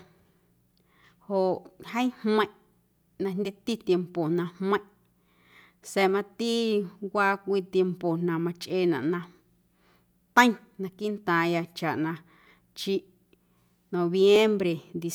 joꞌ jeeⁿ jmeiⁿꞌ na jndyeti tiempo na jmeiⁿꞌ sa̱a̱ mati waa cwii tiempo na machꞌeenaꞌ na teiⁿ naquiiꞌ ntaaⁿya chaꞌ na chiꞌ noviembre,